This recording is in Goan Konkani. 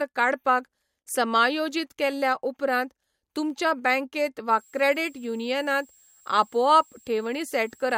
काडपाक समायोजीत केल्या उपरांत, तुमच्या बँकेंत वा क्रेडीट युनियनांत आपोआप ठेवणी सेट करात.